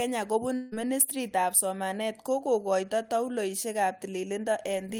kenya kobun ministritap somanet kokoitoi tauloisiek ap tililindo eng'